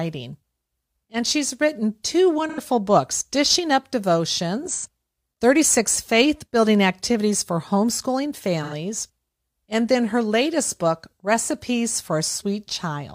writing. And she's written two wonderful books Dishing Up Devotions, 36 Faith Building Activities for Homeschooling Families, and then her latest book, Recipes for a Sweet Child.